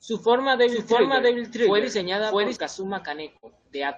Su forma "Devil Trigger" fue diseñada por Kazuma Kaneko de